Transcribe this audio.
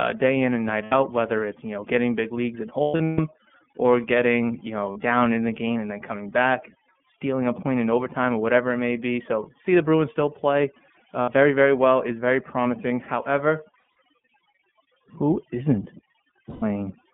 uh, day in and night out, whether it's, you know, getting big leagues and holding them or getting, you know, down in the game and then coming back, stealing a point in overtime or whatever it may be. So see the Bruins still play uh, very, very well is very promising. However, who isn't playing